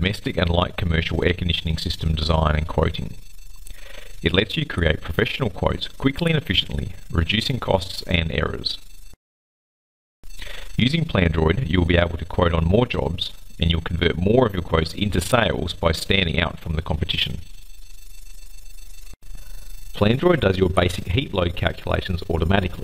domestic and light commercial air conditioning system design and quoting. It lets you create professional quotes quickly and efficiently, reducing costs and errors. Using Plandroid, you'll be able to quote on more jobs and you'll convert more of your quotes into sales by standing out from the competition. Plandroid does your basic heat load calculations automatically,